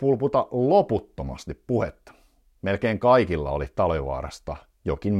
pulputa loputtomasti puhetta. Melkein kaikilla oli Talvivaarasta jokin